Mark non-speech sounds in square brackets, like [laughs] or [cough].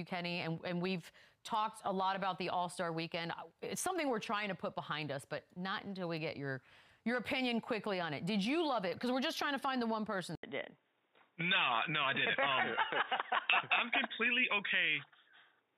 Kenny. And, and we've talked a lot about the All Star weekend. It's something we're trying to put behind us, but not until we get your, your opinion quickly on it. Did you love it? Because we're just trying to find the one person that did. No, no, I didn't. [laughs] Um, I, am completely okay